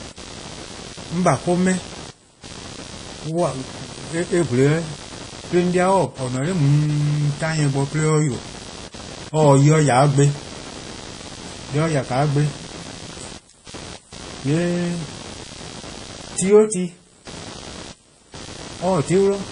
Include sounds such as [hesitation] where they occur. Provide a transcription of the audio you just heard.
:ne :daa-a 'je :ke, 'on :baa or-: 'meh, [hesitation] eh :gle 'o 'weh, 'de 'an 'de-di :on :ne-a 'nor [hesitation] 'de or 'yle or :ta 'd yi or :ya 'de gbe. Deh or :yaa 'de gbe, :yee' ti 'o ti or-; :dhe-dih